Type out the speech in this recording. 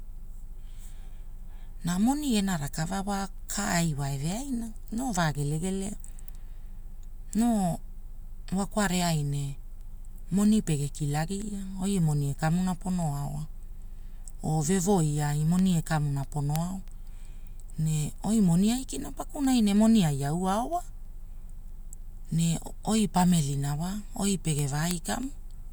Na moni gena rakava wa ka ai wai eveaina, noo vagelegele, noo, wa kwareai ne. Moni pege kilagia, oi emoni ekamuna pono aoa, oo vewoi ai moni ekamuna pono aoa, ne oi moni aikina pakunai ne moni ai au ao wa. Ne oi pamilina wa, oi pegevea ikamu.